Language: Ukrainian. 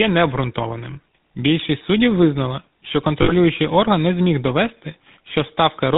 необґрунтованим. Більшість суддів визнала, що контролюючий орган не зміг довести, що ставка